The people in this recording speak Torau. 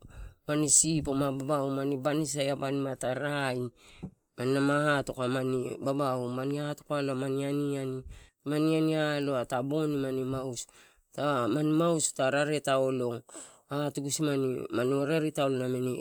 ani sipoma babao mani banisae ubanima mani tarae atoka. Babao, mani aniani, mani ani alo ta boni mani mausu ah mani mausu, ta rare taulo atugu isimana reri taulo amini